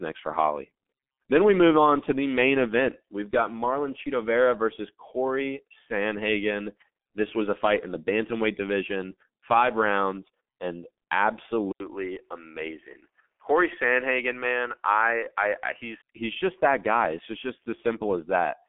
next for Holly. Then we move on to the main event. We've got Marlon Chito Vera versus Corey Sandhagen. This was a fight in the bantamweight division, five rounds, and absolutely amazing. Corey Sandhagen, man, I, I, I he's he's just that guy. It's just, just as simple as that.